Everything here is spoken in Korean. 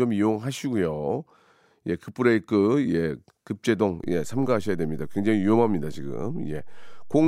좀 이용하시고요. 예, 급브레이크, 예, 급제동, 예, 삼가하셔야 됩니다. 굉장히 위험합니다, 지금. 예.